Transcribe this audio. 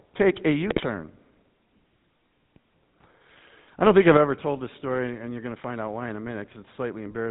Take a U turn. I don't think I've ever told this story, and you're going to find out why in a minute because it's slightly